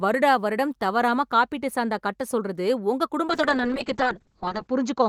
வருடா வருடம் தவறாம காப்பீட்டு சந்தா கட்ட சொல்றது உங்க குடும்பத்தோட நன்மைக்குத் தான். அத புரிஞ்சுக்கோங்க.